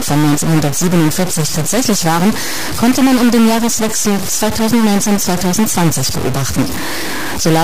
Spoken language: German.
von 1947 tatsächlich waren, konnte man um den Jahreswechsel 2019-2020 beobachten. So las